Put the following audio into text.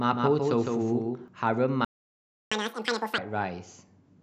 Mapo Tofu Harum Manis and Pineapple Fried rice